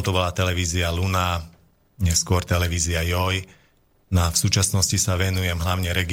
to bola televízia Luna, neskôr televízia Joj. No a v súčasnosti sa venujem hlavne